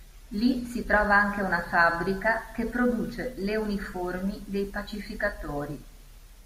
Lì si trova anche una fabbrica che produce le uniformi dei pacificatori.